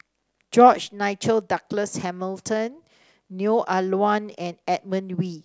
George Nigel Douglas Hamilton Neo Ah Luan and Edmund Wee